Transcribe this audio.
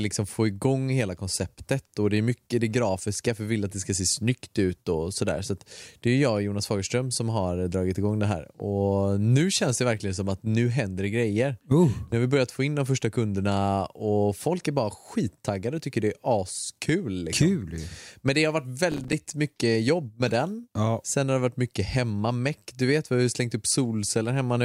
liksom få igång hela konceptet och det är mycket det grafiska för vi vill att det ska se snyggt ut och sådär. Så det är jag och Jonas Fagerström som har dragit igång det här och nu känns det verkligen som att nu händer det grejer. Uh. Nu har vi börjat få in de första kunderna och folk är bara skittaggade och tycker det är askul. Liksom. Kul! Men det har varit väldigt mycket jobb med den. Ja. Sen har det varit mycket hemmameck. Du vet, vi har slängt upp solceller hemma